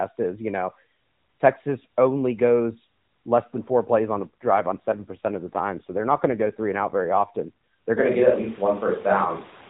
is, you know, Texas only goes less than four plays on a drive on 7% of the time. So they're not going to go three and out very often. They're going to get at least one first down.